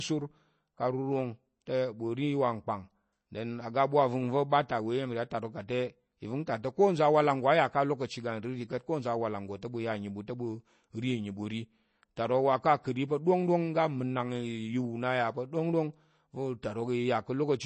nsur ká̱ aruwong te ɓu ri wa ngkpang, then oga ava̱ngva̱ ɓa ta wa iya̱m ri atarok ta te, iva̱ng ta te, ko nza̱ awalang nggo á yà ka̱ alokaci aga nriri ka̱t, te ko nza̱ awalang nggo te ɓu ya nnyi ɓu teɓu ri nyi ɓu ri. Utarok a ká̱ akəri pa̱ ɗongdong oga minang, iyuwu nna yà pa̱ ɗongɗong. va utarok iyiyak ka̱ lokaci